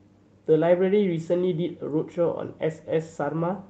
the library recently did a roadshow on S S Sarma